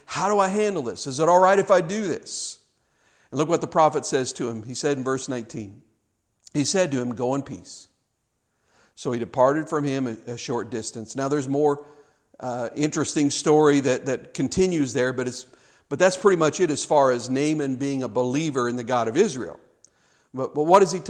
How do I handle this? Is it all right if I do this? And look what the prophet says to him. He said in verse 19, He said to him, Go in peace. So he departed from him a, a short distance. Now there's more uh, interesting story that, that continues there, but, it's, but that's pretty much it as far as Naaman being a believer in the God of Israel. But, but what is he